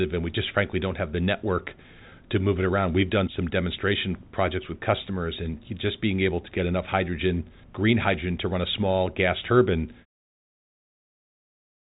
and we just frankly don't have the network to move it around. We've done some demonstration projects with customers, and just being able to get enough hydrogen, green hydrogen, to run a small gas turbine is very challenging today, regardless